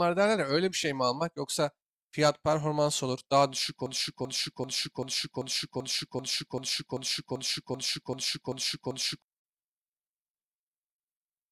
derler ya öyle bir şey mi almak yoksa fiyat performans olur, daha düşük